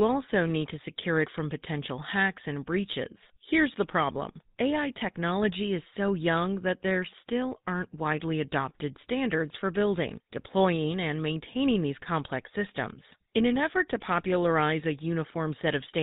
also need to secure it from potential hacks and breaches. Here's the problem. AI technology is so young that there still aren't widely adopted standards for building, deploying, and maintaining these complex systems. In an effort to popularize a uniform set of